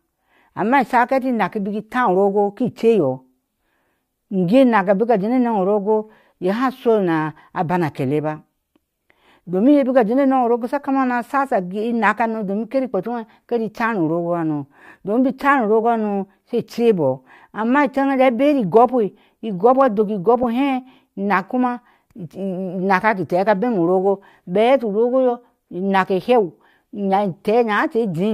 Amafi ashaa ka hefi buk inaak i tee arogo ski ceyɔ ingee inak jee ne naŋ o urogo iye ha shu na aban a kele ba, domin iye bik a jee ne ana ad o urogo sha kama na shasha inaak domin kari kpotuweh kari inchan u rogo hano don bik u chao urogo hano she cebu, amma incheŋ hana a bari iggbe igobo a duk igobo hee inaak kuma oak aak aak a bema o urego bubeti urogo já. inaak a hew inaak intee neháá cha